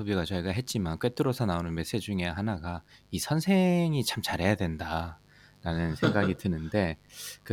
인터뷰가 저희가 했지만 꿰뚫어서 나오는 메시지 중에 하나가 이 선생이 참 잘해야 된다라는 생각이 드는데